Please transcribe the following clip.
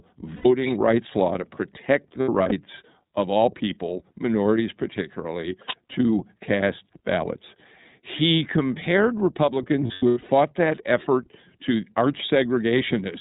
voting rights law to protect the rights of all people, minorities particularly, to cast ballots. He compared Republicans who had fought that effort to arch segregationists